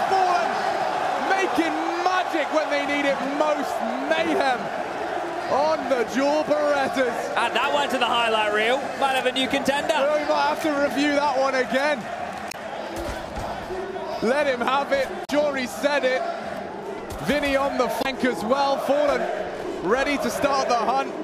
Fallen, making magic when they need it most. Mayhem on the dual Berettas. And that went to the highlight reel. Might have a new contender. We might have to review that one again. Let him have it. sure he said it. VINI on the flank as well. Fallen ready to start the hunt.